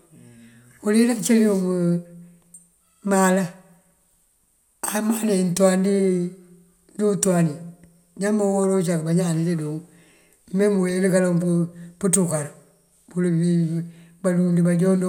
uwël uwí cíli wun malaŋ apëni etowáan dí untowáani já mee uhora uncak bañaan joo buwel kaloŋ pëntúkar pël bí balund bajoon